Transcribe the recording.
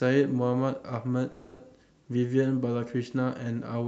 Syed Mohamed Ahmed Vivian Balakrishnan and Are